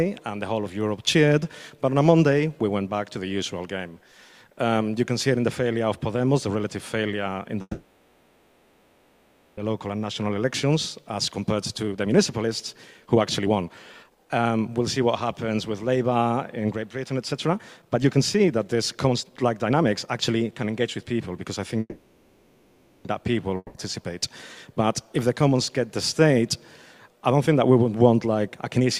and the whole of Europe cheered. But on a Monday, we went back to the usual game. Um, you can see it in the failure of Podemos, the relative failure in the local and national elections, as compared to the municipalists who actually won. Um, we'll see what happens with Labour in Great Britain, etc. But you can see that this commons-like dynamics actually can engage with people because I think that people participate. But if the commons get the state, I don't think that we would want like a Keynesian